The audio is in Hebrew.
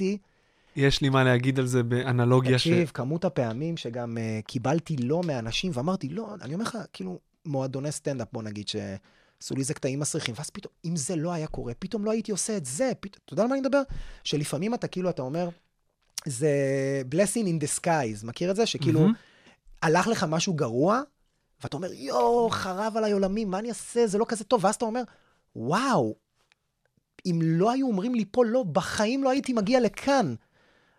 יש לי מה להגיד על זה באנלוגיה תקשיב, ש... תקשיב, כמות הפעמים שגם uh, קיבלתי לא מאנשים ואמרתי, לא, אני אומר לך, כאילו, מועדוני סטנדאפ, בוא נגיד, שעשו לי איזה קטעים מסריחים, ואז פתאום, אם זה לא היה קורה, פתאום לא הייתי עושה את זה, פתאום, אתה יודע על מה אני מדבר? שלפעמים אתה כאילו, אתה אומר, זה blessing in disguise, מכיר את זה? שכאילו, mm-hmm. הלך לך משהו גרוע, ואתה אומר, יואו, חרב עליי עולמי, מה אני אעשה? זה לא כזה טוב. ואז אתה אומר, וואו, אם לא היו אומרים לי פה לא, בחיים לא הייתי מגיע לכאן.